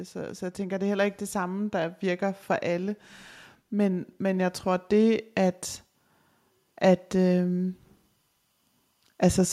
så, så jeg tænker, det er heller ikke det samme, der virker for alle. Men, men jeg tror det, at, at øh, altså så